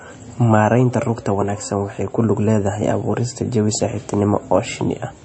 Maareynta rugta wanaagsan waxay ku lug leedahay abuurista jawi saaxiibtinimo oo shinni ah.